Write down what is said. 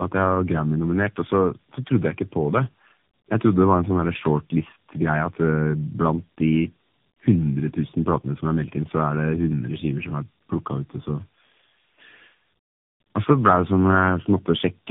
at jeg var Grammy-nominert, og så, så, trodde jeg ikke på det. Jeg trodde det var en sånn shortlist-greie at eh, blant de 100 000 platene som er meldt inn, så er det 100 skiver som er plukka ut, og så og så blei det sånn jeg måtte sjekke